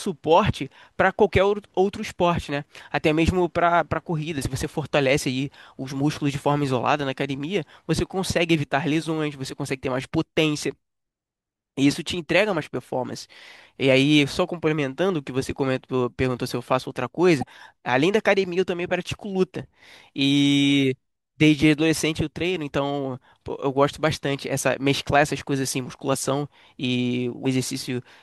suporte para qualquer ou- outro esporte, né? Até mesmo para para corrida. Se você fortalece aí os músculos de forma isolada na academia, você consegue evitar lesões, você consegue ter mais potência. E isso te entrega mais performance. E aí, só complementando o que você comentou, perguntou se eu faço outra coisa, além da academia, eu também pratico luta. E desde adolescente eu treino, então pô, eu gosto bastante essa mesclar essas coisas assim, musculação e o exercício